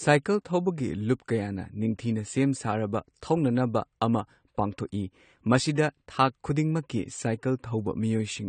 Cycle ꯊꯣꯕꯒꯤ ꯂꯨꯞ ꯀꯌꯥꯅ ꯅꯤꯡꯊꯤꯅ ꯁꯦꯝꯁꯥꯔꯕ ꯊꯧꯕꯒꯤ ꯑꯃ ꯄꯥꯡꯊꯣꯛꯏ꯫ ꯃꯁꯤꯗ ꯊꯥꯛ ꯈꯨꯗꯤꯡꯃꯛꯀꯤ ꯁꯥꯏꯀꯜ ꯊꯧꯕ ꯃꯤꯑꯣꯏꯁꯤꯡꯅ